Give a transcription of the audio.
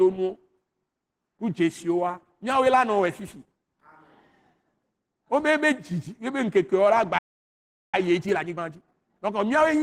no ku jesio wa nyawe la no we fifi on be be jiji be be nkeke ora gba ye ji la nyigbanji donc miawe yin